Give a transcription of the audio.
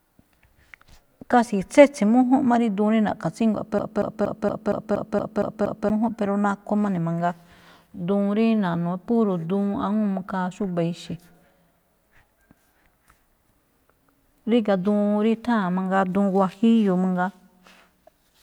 Casi tsétse̱ mújúnꞌ má rí duun rí na̱ꞌkha tsíngua̱ꞌ, pero mújún, pero nakho má ne̱ mangaa. Duun rí na̱no̱, puro duun awúun khaa xúba̱ exe̱. Ríga̱ duun rí tháa̱n mangaa, duun huajillo mangaa,